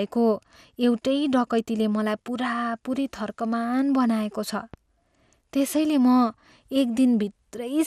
भएको एउटै डकैतीले मलाई पुरापुरी थर्कमान बनाएको छ। त्यसैले म एक दिनभित्रै